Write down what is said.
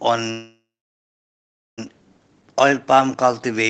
on oil palm cultivation